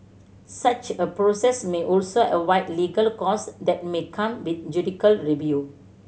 such a process may also legal costs that may come with judicial review